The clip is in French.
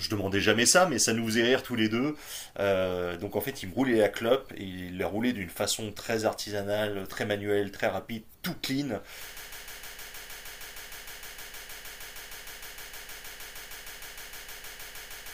je demandais jamais ça, mais ça nous faisait rire tous les deux. Euh, donc en fait, il me roulait la clope et il la roulait d'une façon très artisanale, très manuelle, très rapide, tout clean. calumet,